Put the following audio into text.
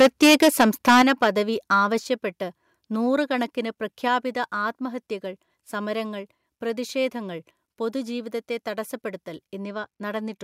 പ്രത്യേക സംസ്ഥാന പദവി ആവശ്യപ്പെട്ട് നൂറുകണക്കിന് പ്രഖ്യാപിത ആത്മഹത്യകൾ, സമരങ്ങൾ, പ്രതിഷേധങ്ങൾ, പൊതുജീവിതത്തെ തടസ്സപ്പെടുത്തൽ എന്നിവ നടന്നിട്ടുണ്ട്.